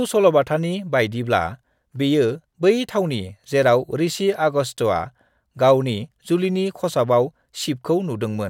सल'बाथानि बायदिब्ला, बेयो बै थावनि जेराव ऋषि आगस्त्यआ गावनि जुलिनि खसाबाव शिबखौ नुदोंमोन।